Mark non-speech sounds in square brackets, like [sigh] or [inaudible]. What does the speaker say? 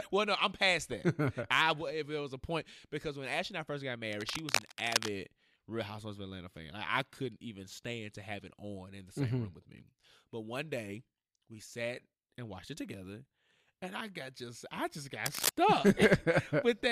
[laughs] well, no, I'm past that. [laughs] I if it was a point because when Ashley and I first got married, she was an avid Real Housewives of Atlanta fan. Like, I couldn't even stand to have it on in the same mm-hmm. room with me. But one day we sat and watched it together. And I got just, I just got stuck [laughs] with that